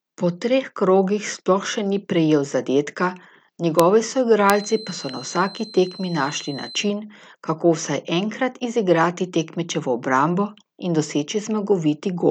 Po treh krogih sploh še ni prejel zadetka, njegovi soigralci pa so na vsaki tekmi našli način, kako vsaj enkrat izigrati tekmečevo obrambo in doseči zmagoviti